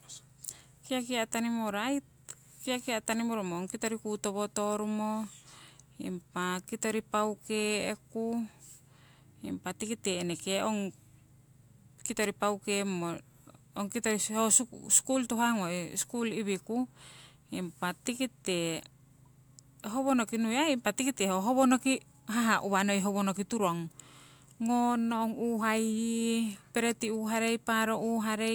Kiakia' tanimoro ai, kiakia' tanimoromo ong kitori kutowoto rumo, impa kitori paukee'ku, impa tikite eneke ong kitori paukemmo ong kitori ho skul tuhahngung hoi skul uwiku, impa tikite howonoki nui ai impa tikite ho howonoki haha' uwa noi howonoki turong ngonno, ong uuhai yii, pereti uuharei, paro uuharei,